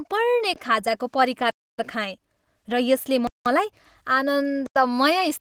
मनपर्ने खाजाको परिकार खाएँ, र यसले मलाई आनन्दमय